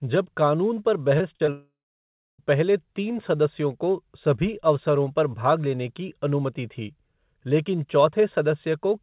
जब कानून पर बहस चल पहले तीन सदस्यों को सभी अवसरों पर भाग लेने की अनुमति थी, लेकिन चौथे सदस्य को